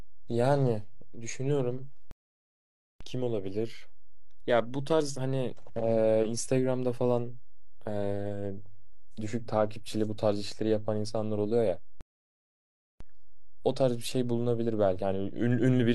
Yani düşünüyorum kim olabilir? Ya bu tarz hani e, Instagram'da falan e, düşük takipçili bu tarz işleri yapan insanlar oluyor ya. O tarz bir şey bulunabilir belki. Yani ün- ünlü biri